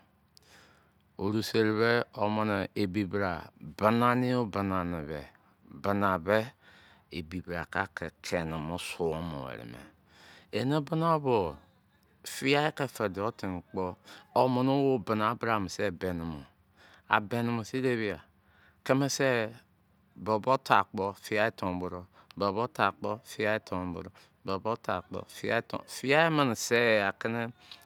oreseri be womini ebibi binani yo binini be bina be ebi bra kaki kani mo suo mo weri me eni bina bo fiyai ki fi dou timi kpo omini wo bina braase beru mo a beni mosin de bia bo bo ta kpo fiyai ton bo do bo bo ta kpo fiya ton bo do bo bi ta kpo fiyai ton bo do fiyai minise